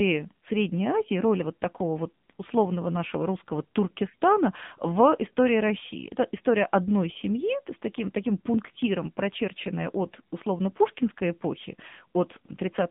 Средней Азии, роли вот такого вот условного нашего русского Туркестана в истории России. Это история одной семьи с таким, таким пунктиром, прочерченная от условно пушкинской эпохи, от